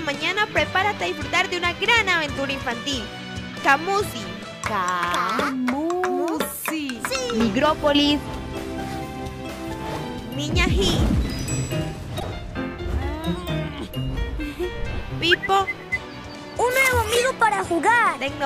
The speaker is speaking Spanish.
mañana prepárate a disfrutar de una gran aventura infantil. Camusi. Camusi. Sí. Migrópolis. Niña G. Pipo. Un nuevo amigo para jugar.